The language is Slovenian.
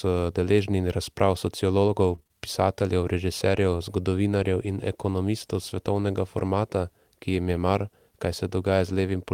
so deležni razprav sociologov, pisateljev, režiserjev, zgodovinarjev in ekonomistov svetovnega formata, ki jim je mar, kaj se dogaja z levim